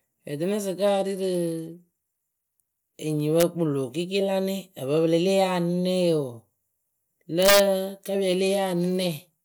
fɛɛtɨnɨsɩkaa ri rɨ enyipǝ kpɨlo kɩɩkɩ la nɛŋ ǝpǝ pɨ le le yee anɨnɛyǝ wǝǝ lǝǝ kǝ́ kǝ́ pɨ le le yee anɨnɛ